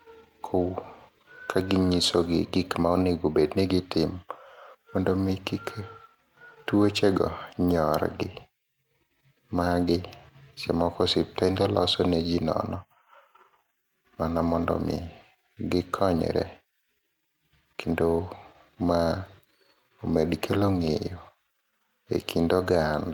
kaginyisogi gikma onego bedni gitimo mondomi kik tuochego nyorgi. Magi sechemoko suptende loso neji nono mana mondomi gikonyre, kendo mae omed kelo ng'eyo e kind oganda.